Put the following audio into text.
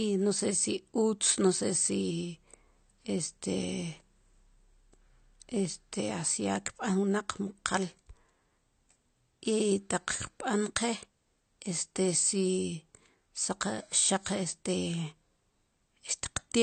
i no se si utz no se si este este asiad kb'an wnaq mu qal i taq qb'an qe este si saqa xaq este xtiqtij